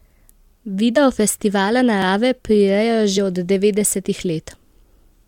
Video festivala Narave prirejajo že od devetdesetih let.